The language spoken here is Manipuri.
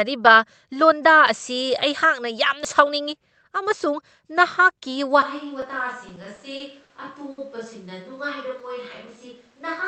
ꯁꯤꯖꯤꯟꯅꯔꯤꯕ ꯂꯣꯟꯗꯥ ꯑꯁꯤ ꯑꯩꯍꯥꯛꯅ ꯌꯥꯝꯅ ꯁꯥꯎꯅꯤꯡꯢ ꯑꯃꯁꯨꯡ ꯅꯍꯥꯛꯀꯤ ꯋꯥꯍꯩ ꯋꯥꯇꯥꯁꯤꯡ ꯑꯁꯤ ꯑꯇꯣꯞꯄꯁꯤꯡꯅ ꯅꯨꯡꯉꯥꯏꯔꯝꯃꯣꯏ ꯍꯥꯢꯕꯁꯤ ꯅꯍꯥꯛꯅ ꯈꯪꯗꯕ